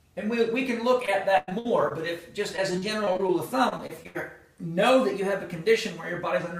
And we, we can look at that more, but if just as a general rule of thumb, if you know that you have a condition where your body's under